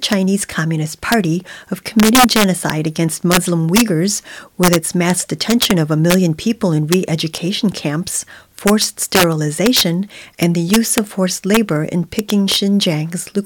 Chinese Communist Party of committing genocide against Muslim Uyghurs with its mass detention of a million people in re education camps, forced sterilization, and the use of forced labor in picking Xinjiang's